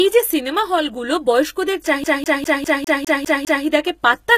এই যে সিনেমা হলগুলো বয়স্কদের চাহিদাকে পাত্তা